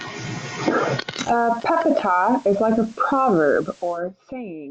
"Pepatah" is like a "proverb" or "saying".